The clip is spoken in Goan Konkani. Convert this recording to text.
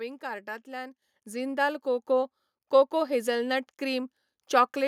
कार्टांतल्यान Jindal cocoa cocoa hazelnut cream chocolate